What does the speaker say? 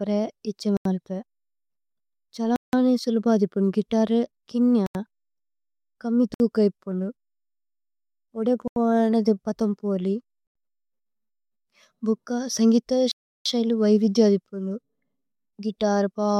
ഇച്ഛേ മല്പേ ഛ്ഹലാനേ। സുലുപദിപുന് ഗിതര്രേ കിന്ജ കമ്മി ഥുക। ഇപ്പുനു ഓദേ പോനാനേ ദേപ്പഥമ് പോലി ഭുക്ക। സന്ഗിത ശൈലു വൈവിദ്യ ദിപ്പുനു ഗിതര്। പോപ്,